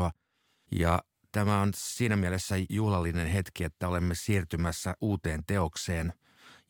Ja tämä on siinä mielessä juhlallinen hetki, että olemme siirtymässä uuteen teokseen –